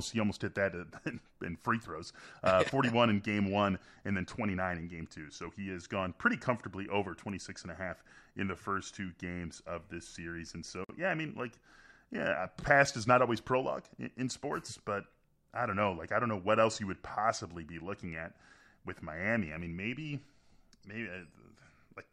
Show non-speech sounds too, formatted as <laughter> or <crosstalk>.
he almost hit that in <laughs> free throws. Uh, <laughs> 41 in game 1 and then 29 in game 2. So he has gone pretty comfortably over 26 and a half in the first two games of this series. And so yeah, I mean like yeah, past is not always prologue in, in sports, but I don't know. Like I don't know what else you would possibly be looking at with Miami. I mean, maybe maybe uh, like